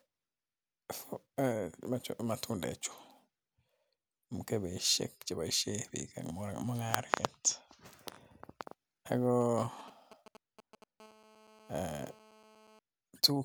matundechu mkebeshek cheboishe biik eng mung'aret. Ako tuguk